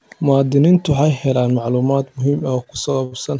Muwaadiniintu waxay helayaan macluumaad muhiim ah oo ku saabsan